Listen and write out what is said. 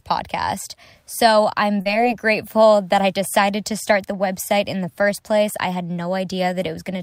podcast. So I'm very grateful that I decided to start the website in the first place. I had no idea that it was going to